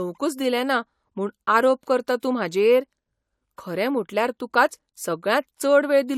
उलोवंकच दिलें ना म्हूण आरोप करता तूं म्हाजेर? खरें म्हुटल्यार तुकाच सगळ्यांत चड वेळ